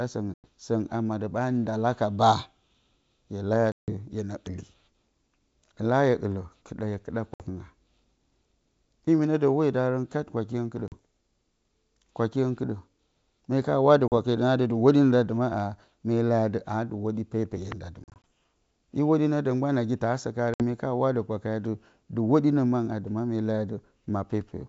ɗa sǝngɨn, sǝngɨn a maɗǝ ɓa ndala ka ba, hye leyo hyenǝ ɨlli, ɨlla hye ɨllǝ, kɨɗa hye kɨɗa kakɨnga. Imi nǝ dǝ hwodarǝn kat kwakingrǝn kɨɗǝ, kwakingrǝn kɨɗǝ, mye ka wadǝ kwake atɨ, dɨ hwoɗyingɨn nda dɨma, aamye leyo atɨ aa dɨ hwoɗyi pepeye nda dɨma. I hwoɗyi nǝ dǝ mgban ngi taa sǝ karǝn, hye ka wadǝ kwake atɨ, dɨ hwoɗyinǝ mangɨn a dɨma, mye leyo atɨ. ma pepeyo.